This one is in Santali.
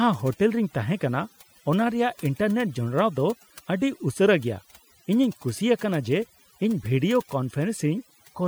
ᱡᱟᱦᱟᱸ ᱦᱳᱴᱮᱞ ᱨᱤᱧ ᱛᱟᱦᱮᱱ ᱠᱟᱱᱟ ᱚᱱᱟ ᱨᱮᱭᱟᱜ ᱤᱱᱴᱟᱨᱱᱮᱴ ᱡᱚᱱᱚᱲᱟᱣ ᱫᱚ ᱟᱹᱰᱤ ᱩᱥᱟᱹᱨᱟ ᱜᱮᱭᱟ ᱾ᱤᱧᱤᱧ ᱠᱩᱥᱤ ᱟᱠᱟᱱᱟ ᱡᱮ ᱤᱧ ᱵᱷᱤᱰᱤᱭᱳ ᱠᱚᱱᱯᱷᱟᱨᱮᱱᱥᱤᱧ